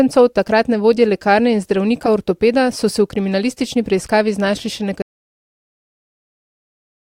takratne vodje lekarne in zdravnika ortopeda, so se v kriminalistični preiskavi znašli še